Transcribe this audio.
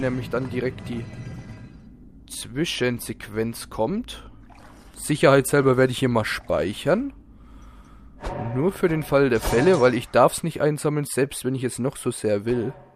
nämlich dann direkt die Zwischensequenz kommt. Sicherheitshalber werde ich hier mal speichern. Nur für den Fall der Fälle, weil ich darf es nicht einsammeln, selbst wenn ich es noch so sehr will.